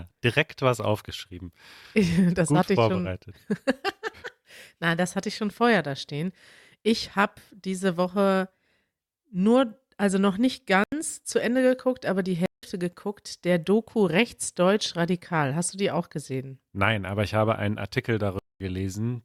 direkt was aufgeschrieben. das Gut hatte ich vorbereitet. schon. Nein, das hatte ich schon vorher da stehen. Ich habe diese Woche nur, also noch nicht ganz zu Ende geguckt, aber die Hälfte geguckt, der Doku Rechtsdeutsch Radikal. Hast du die auch gesehen? Nein, aber ich habe einen Artikel darüber gelesen,